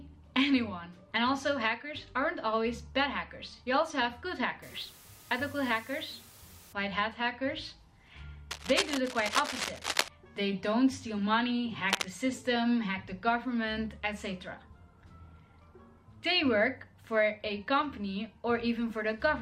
anyone. And also hackers aren't always bad hackers. You also have good hackers. Ethical hackers, white hat hackers, they do the quite opposite. They don't steal money, hack the system, hack the government, etc. They work for a company or even for the